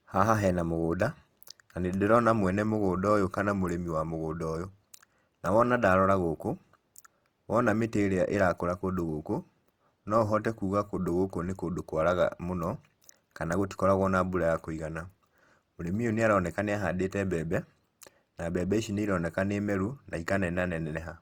Haha hena mũgũnda na nĩndĩrona mwene mũgũnda ũyũ kana mũrĩmi wa mũgũnda ũyũ, na wona ndarora gũkũ, wona mĩtĩ ĩrĩa ĩrakũra kũndũ gũkũ, no ũhote kuuga kũndũ gũkũ nĩ kũndũ kwaraga mũno, kana gũtikoragwo na mbura ya kũigana. Mũrĩmi ũyũ nĩ aroneka nĩ ahandĩte mbembe, na mbembe ici nĩ ironeka nĩ meru na ikanenehaneneha,